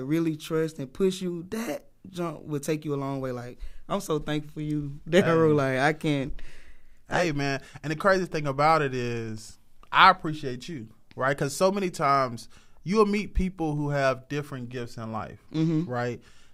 really trust and push you, that jump will take you a long way. Like I'm so thankful for you, Darryl. Like I can't. Hey I, man, and the crazy thing about it is, I appreciate you, right? Because so many times you'll meet people who have different gifts in life, mm-hmm. right?